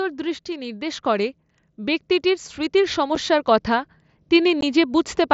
অন্তর্দৃষ্টি নির্দেশ করে ব্যক্তিটির স্মৃতির সমস্যার কথা তিনি নিজে বুঝতে